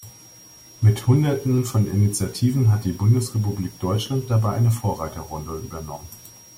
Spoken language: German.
Mit Hunderten von Initiativen hat die Bundesrepublik Deutschland dabei eine Vorreiterrolle übernommen.